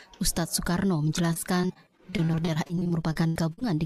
Ustadz Soekarno menjelaskan donor darah ini merupakan gabungan